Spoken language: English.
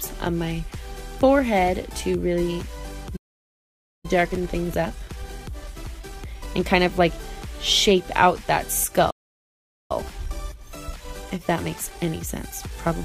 of my forehead to really darken things up and kind of like shape out that skull. If that makes any sense. Probably